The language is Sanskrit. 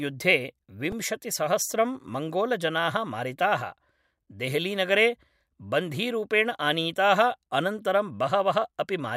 युद्धे विंशतिसहस्रं मङ्गोलजनाः मारिताः, देहलीनगरे बन्धीरूपेण आनीताः अनन्तरं बहवः अपि